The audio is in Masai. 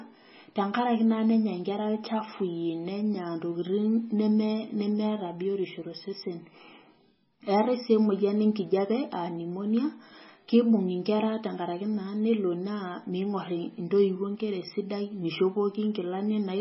tenkaraki naa nenya nkera ilchafui nenya intokitin nemeeta biotisho tosesen. Eetaei sii emoyian enkijape aan Pneumonia keibung inkera tenkaraki naa nemeingor intoiwuo inkera esidai, meishopoki inkilani